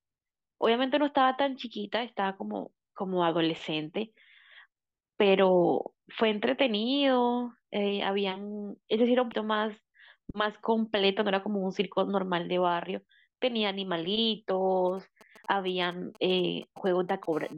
Obviamente no estaba tan chiquita, estaba como, como adolescente, pero fue entretenido, eh, habían, es decir, era un poquito más, más completo, no era como un circo normal de barrio, tenía animalitos, habían eh, juegos de, acobra-